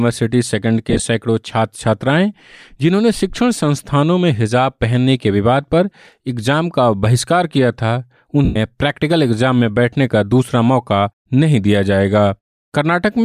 university second के सैकड़ों छात्र छात्राएं जिन्होंने शिक्षण संस्थानों में हिजाब पहनने के विवाद पर एग्जाम का बहिष्कार किया था उन्हें प्रैक्टिकल एग्जाम में बैठने का दूसरा मौका नहीं दिया जाएगा कर्नाटक